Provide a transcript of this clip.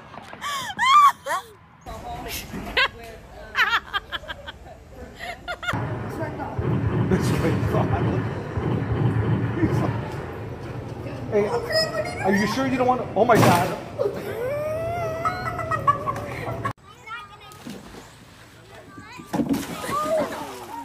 are you sure you don't want to? Oh my god.